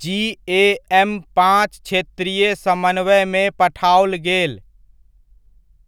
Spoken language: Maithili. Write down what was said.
जीएएम पाँच क्षेत्रीय समन्वयमे पठाओल गेल।